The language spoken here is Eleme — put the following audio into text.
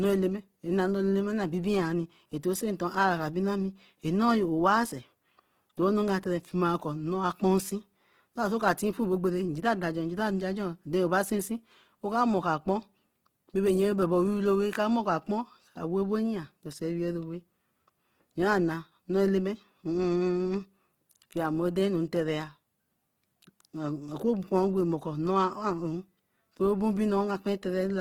nsan